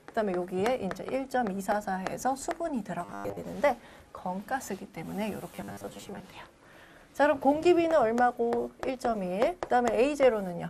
그 다음에 여기에 이제 1.244 해서 수분이 들어가게 되는데 건가스기 때문에 이렇게만 써주시면 돼요. 자 그럼 공기비는 얼마고 1.1 그다음에 A0는요.